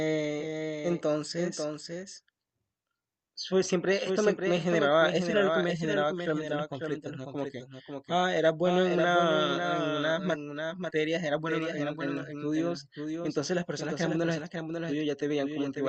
Eh, entonces, Fue siempre esto me, me generaba, eso era lo que me generaba realmente los conflictos, ¿no? Como que, ah, era bueno en una, en unas materias, era bueno en, en- en los estudios, entonces las personas que eran buenas en los estudios ya te